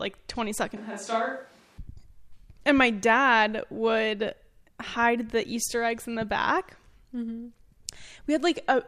like 20 second head start. And my dad would hide the Easter eggs in the back. Mm-hmm. We had like a,